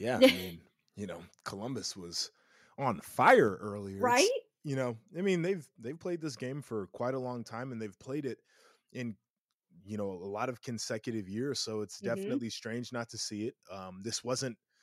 Yeah, I mean, you know, Columbus was on fire earlier. Right? It's, you know, I mean, they've they've played this game for quite a long time and they've played it in you know, a lot of consecutive years, so it's mm-hmm. definitely strange not to see it. Um this wasn't